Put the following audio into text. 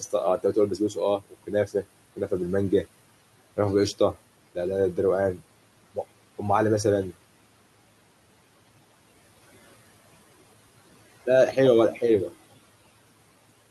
اسطى اه انت بتقول بسبوسه اه والكنافه كنافه بالمانجا كنافه بالقشطه ده ده ده روقان ام أم علي مثلا لا حلوه ولا حلوه